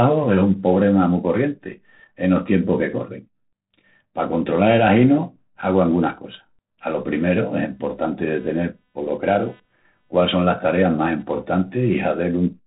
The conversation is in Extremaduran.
trebaju es un pobrema mu corrienti enos tiempus que corrin. Pa controlal el aginu, hagu angunas cosas. Alo primeru es emportanti de tenel polo craru quál son las tareas más emportantis i hazel un